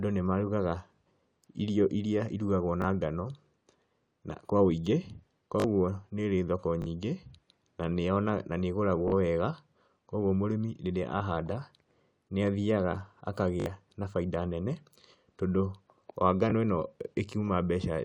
nĩ marugaga irio iria irugagwo na ngano kwa ũingĩ, koguo nĩrĩ thoko nyingĩ, na nĩ ĩgũragwo wega, koguo mũrĩmi rĩrĩa ahanda nĩ athiaga akagĩa na baida nene tondũ wa ngano ĩno ĩkiuma mbeca